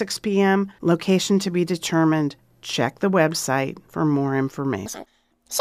6 p.m., location to be determined. Check the website for more information. Ship